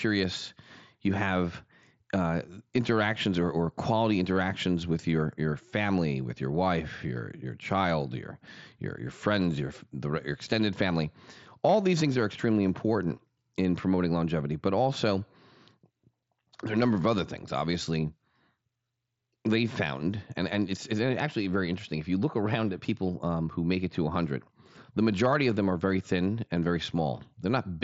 curious you have uh, interactions or, or quality interactions with your, your family, with your wife, your your child, your your your friends, your the, your extended family, all these things are extremely important in promoting longevity. But also, there are a number of other things. Obviously, they found, and, and it's, it's actually very interesting. If you look around at people um, who make it to 100, the majority of them are very thin and very small. They're not